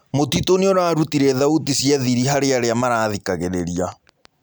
Mũtĩtũ nĩũrarũtĩre thaũtĩ cĩa thĩrĩ harĩ arĩa marathĩkagĩrĩrĩa